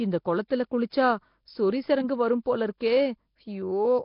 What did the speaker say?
இந்த குளத்துல குளிச்சா சொறி சிரங்கு வரும் போல இருக்கே ஐயோ.